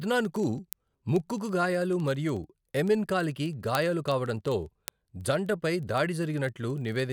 అద్నాన్కు ముక్కుకు గాయాలు మరియు ఎమిన్ కాలికి గాయాలు కావడంతో జంటపై దాడి జరిగినట్లు